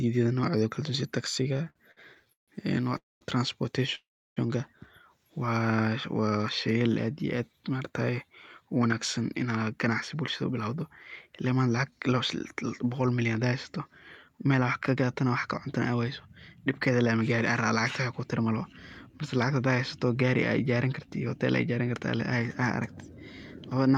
gadidyada nocoda ayu ukala duwan yahay sidha taksiga transportation waa sheyaal aad iyo aad u wanagsan inaad qanacsi bulshada u bilacdo ,ile maanta lacag boqol milyan hadad heysato oo mel wax qadato ama akcunto aa weyso dibkedey ledahay oo gari racdo, mise lacag heysato oo gari ijaran karto mise hotel aad ijarin karto aad aragto waa labada dhinag